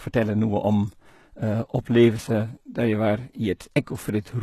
fortelle noe om opplevelse da jeg var i et ekkofritt